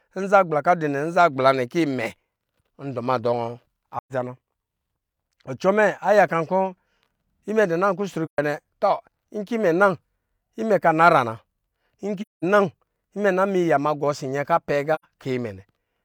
nza agbla nwa kɔ inɔ ma dɔ mɛ nɛ ma nɔ kɔ ndɔ ma dɔ adza na ɔsɔ mɛ ayaka nkɔ imɛ dɔ nan kusrukpɛ nɛ tɔ, imɛ kana ra na imɛ nan imɛ na ma iya ma gɔ ɔsɔ nyɛnkɔ apɛ aga ka imɛ nɛ